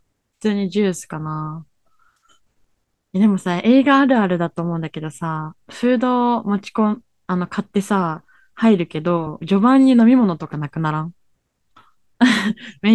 普通にジュースかな。えでもさ、映画あるあるだと思うんだけどさ、フードを持ち込ん、あの、買ってさ、入るけど、序盤に飲み物とかなくならん め